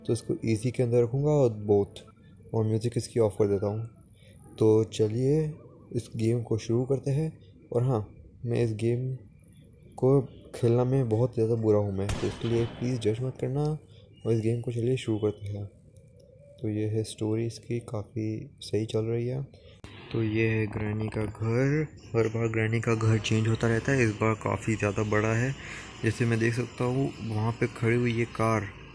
तो इसको ईजी के अंदर रखूँगा और बोथ और म्यूज़िक इसकी ऑफ़ कर देता हूँ तो चलिए इस गेम को शुरू करते हैं और हाँ मैं इस गेम को खेलना में बहुत ज़्यादा बुरा हूँ मैं तो इसलिए प्लीज़ जज मत करना और इस गेम को चलिए शुरू करते हैं तो ये है स्टोरी इसकी काफ़ी सही चल रही है तो ये है ग्रैनी का घर हर बार ग्रैनी का घर चेंज होता रहता है इस बार काफ़ी ज़्यादा बड़ा है जैसे मैं देख सकता हूँ वहाँ पे खड़ी हुई ये कार